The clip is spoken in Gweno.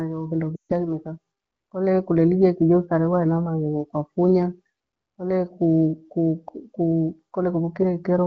maghegho kindokicha kimetha kole kilelighie kijo kikaleghwa hena maghegho kwa funya kole kuvikirie ikero